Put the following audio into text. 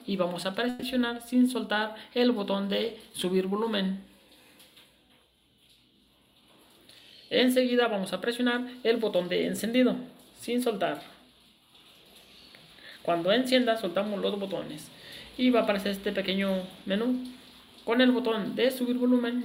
y vamos a presionar sin soltar el botón de subir volumen. Enseguida vamos a presionar el botón de encendido sin soltar. Cuando encienda soltamos los botones y va a aparecer este pequeño menú con el botón de subir volumen